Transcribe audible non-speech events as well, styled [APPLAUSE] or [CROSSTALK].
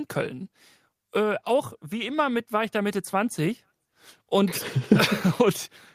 Köln. Äh, auch wie immer mit war ich da Mitte 20 und, [LAUGHS] [LAUGHS] und